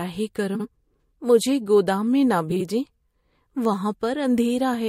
کرم مجھے گودام میں نہ بھیجیں۔ وہاں پر اندھیرا ہے۔